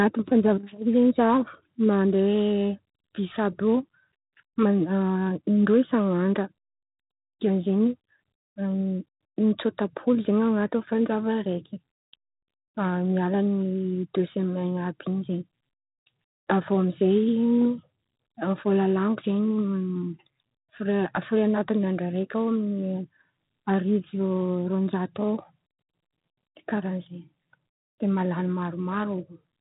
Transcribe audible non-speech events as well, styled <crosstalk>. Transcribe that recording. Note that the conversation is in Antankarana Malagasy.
An̈aty fanjava araiky zen̈y zah mandeha bisy àby rô <hesitation> in-droe isan'andra dikan'izen̈y in-tsôta-polo zen̈y an̈aty fanjava araiky miala ny desemainy àby in̈y zen̈y avô amizay vola lan̈iko zen̈y fre an̈aty andra araiky, arivo roanjato ao karà zen̈y de mahalan̈y maromaro